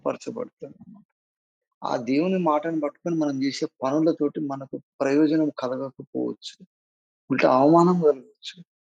మహిమపరచబడుతుంది అనమాట ఆ దేవుని మాటను పట్టుకొని మనం చేసే పనులతోటి మనకు ప్రయోజనం కలగకపోవచ్చు ఉంటే అవమానం కలగవచ్చు